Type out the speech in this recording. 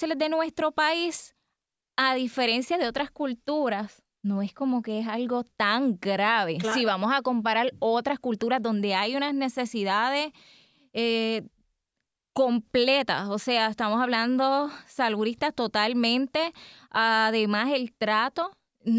de nuestro país, a diferencia de otras culturas, no es como que es algo tan grave. Si vamos a comparar otras culturas donde hay unas necesidades eh, completas, o sea, estamos hablando saludistas totalmente, además el trato